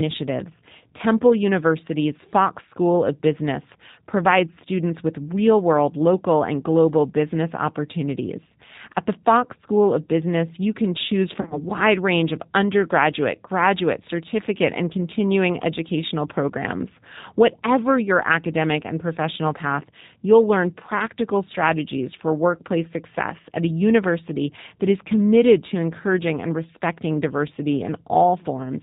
initiatives, Temple University's Fox School of Business provides students with real world local and global business opportunities. At the Fox School of Business, you can choose from a wide range of undergraduate, graduate, certificate, and continuing educational programs. Whatever your academic and professional path, you'll learn practical strategies for workplace success at a university that is committed to encouraging and respecting diversity in all forms